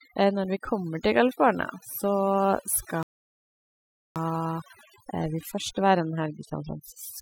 Når vi kommer til California, så skal vi først være en helg i San Fransisco.